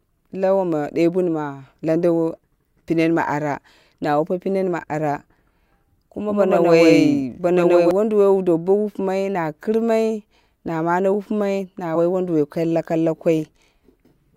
woma debuni ma lande pinen ma ara. Na wupe pinen ma ara. Kuma bono wai bono wai wonduwoi wu dow bo wupumai na kirmai na mane wupimai na wai wonduwoi kalla kalla koi.